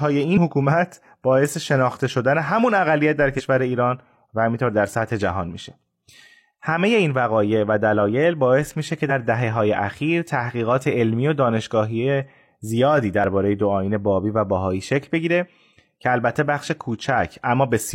های این حکومت باعث شناخته شدن همون اقلیت در کشور ایران و همینطور در سطح جهان میشه همه این وقایع و دلایل باعث میشه که در دهه های اخیر تحقیقات علمی و دانشگاهی زیادی درباره دو آین بابی و باهایی شکل بگیره که البته بخش کوچک اما بسیار